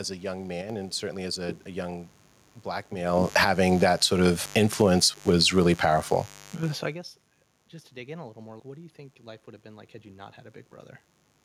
as a young man, and certainly as a, a young black male, having that sort of influence was really powerful. So I guess just to dig in a little more, what do you think life would have been like had you not had a big brother?